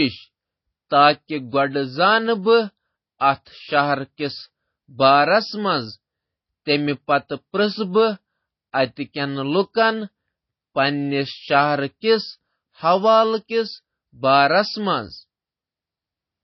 جاے زانٕنٕچ کوٗشش۔